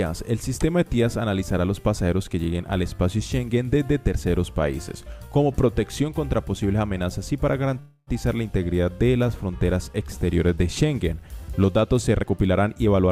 El sistema ETIAS analizará los pasajeros que lleguen al espacio Schengen desde terceros países, como protección contra posibles amenazas y para garantizar la integridad de las fronteras exteriores de Schengen. Los datos se recopilarán y evaluarán